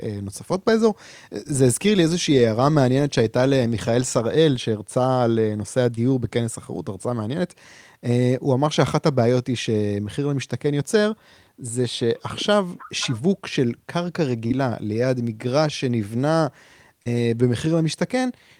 אה, נוספות באזור. זה הזכיר לי איזושהי הערה מעניינת שהייתה למיכאל שראל, שהרצה על אה, נושא הדיור בכנס החרות, הרצאה מעניינת. אה, הוא אמר שאחת הבעיות היא שמחיר למשתכן יוצר, זה שעכשיו שיווק של קרקע רגילה ליד מגרש שנבנה... אה, במחיר למשתכן,